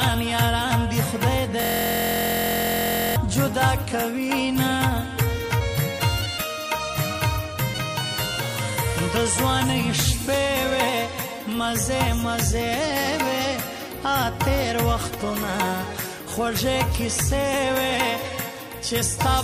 یاران دی خدای جدا کوینا د ځوانې شپې وې مزه مزه وې ا تیر وختونه خوږه کیسې وې چې ستاب